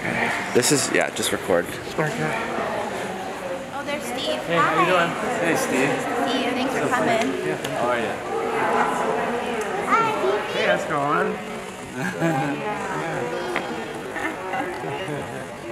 Okay. This is, yeah, just record. Smart Steve. Hey, Hi. how you doing? Hey, Steve. Steve, thanks for coming. Yeah. How are you? Hi, Steve. Hey, how's it going?